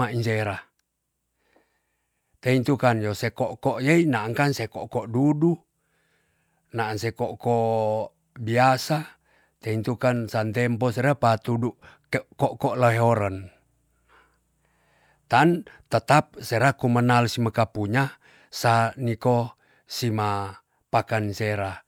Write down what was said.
mai sera teitukan yo se koko yei naan ke se koko dudu, naan se koko biasa teintukan san tempo serep patudu ke koko laihoren. tan tetap sera kumenal si meka punya sa niko sima pakan sera